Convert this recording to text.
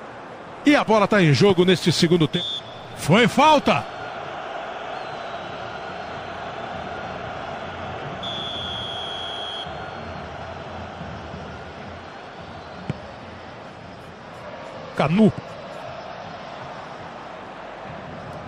E a bola está em jogo neste segundo tempo. Foi falta. Canu.